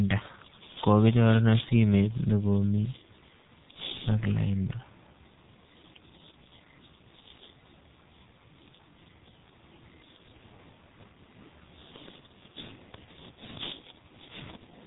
kokichorena simeet nekomii ak lainda.